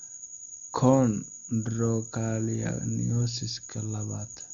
chondrocalcinosika labaad?